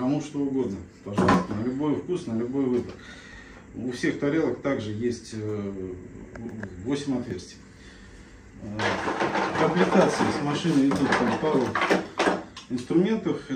Кому что угодно, пожалуйста, на любой вкус, на любой выбор. У всех тарелок также есть 8 э, отверстий. В э, комплектации с машины идут там пару инструментов.